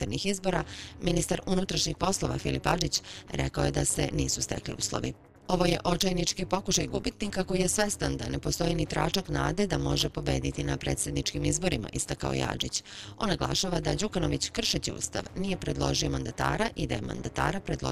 izbora, ministar unutrašnjih poslova Filip Adžić rekao je da se nisu stekli uslovi. Ovo je očajnički pokušaj gubitnika koji je svestan da ne postoji ni tračak nade da može pobediti na predsjedničkim izborima, istakao Jađić. On naglašava da Đukanović kršeći ustav nije predložio mandatara i da je mandatara predložila